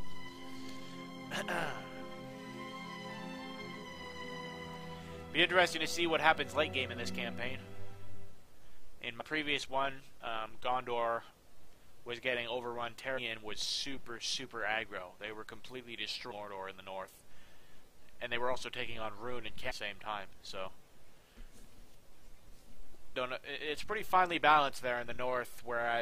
be interesting to see what happens late game in this campaign. In previous one, um, Gondor was getting overrun terribly, Dorwinian was super, super aggro. They were completely destroying Mordor in the north. And they were also taking on Rune and Cand same time, so don't it's pretty finely balanced there in the north, whereas